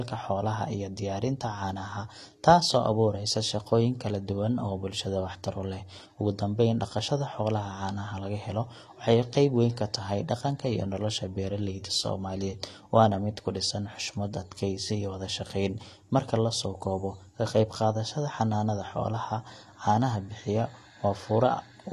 xoolaha, iyo diyaarinta caanaha, taasoo abuureysa shaqooyin kala duwan oo bulshada waxtar u leh. Ugu dambeyn, dhaqashada xoolaha caanaha laga helo waxay qeyb weyn ka tahay dhaqanka iyo nolosha beeraleyda Soomaaliyeed, waana mid ku dhisan xushmad, adkaysi, iyo wada shaqeyn. Marka la soo koobo, ka qeybqaadashada xanaanada xoolaha caanaha bixiya waa fure